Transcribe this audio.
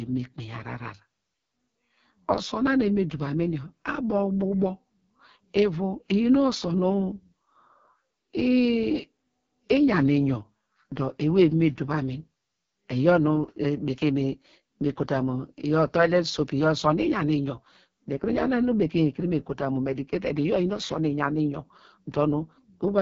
eva me kpainy ahrar, osor nor na nu eva me duv amin yor abo ubo ubo, ivu eyin osor nu eyan iyon, iyor bekeiny me kotua mu medicated soap, iyor iyin osor nu eyan inyor dor nu uva